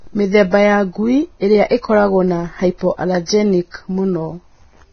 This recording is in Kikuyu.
mĩthemba ya ngui ĩrĩa ĩkoragwo na hypoallergenic mũno